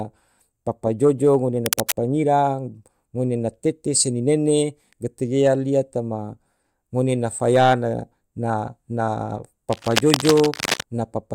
papa jojo, papa nyira, ngone na tete se di nene, gate jea lia tama ngone na fayana na na papa jojo, na papa